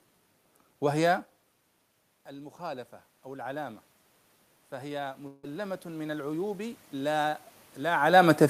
وهي المخالفة أو العلامة فهي مسلمة من العيوب لا لا علامة